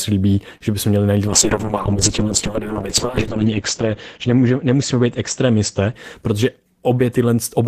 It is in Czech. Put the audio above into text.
líbí, že bychom měli najít vlastně rovnováhu mezi těmi dvěma věcma a že to není extré, že nemůže, nemusíme být extremisté, protože obě tyhle, oba